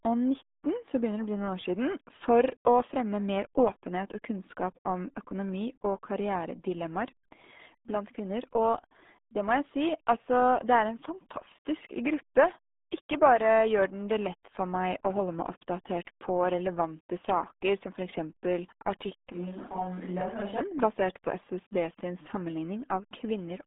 så begynner det å bli noen år siden, for å fremme mer åpenhet og kunnskap om økonomi og karrieredilemmaer blant kvinner. Og det må jeg si, altså det er en fantastisk gruppe ikke bare gjør den det lett for meg å holde meg oppdatert på relevante saker, som f.eks. artikkelen om lønn og kjønn, basert på SSB sin sammenligning av kvinner